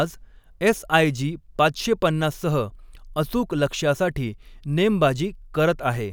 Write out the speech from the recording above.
SIG. पाचशे पन्नाससह अचूक लक्ष्यासाठी नेमबाजी करत आहे.